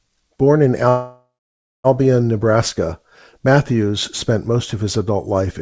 Born in Albion, Nebraska, Matthews spent most of his adult life